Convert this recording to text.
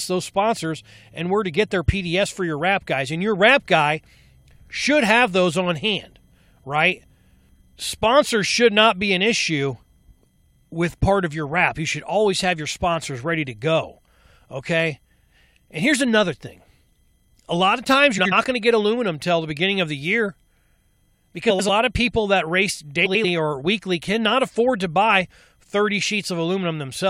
those sponsors and where to get their PDFs for your wrap guys. And your wrap guy should have those on hand, right? Sponsors should not be an issue with part of your wrap. You should always have your sponsors ready to go, okay? And here's another thing a lot of times you're not going to get aluminum till the beginning of the year because a lot of people that race daily or weekly cannot afford to buy 30 sheets of aluminum themselves.